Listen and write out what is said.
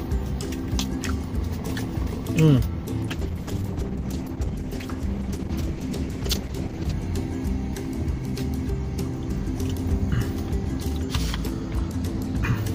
Hmm.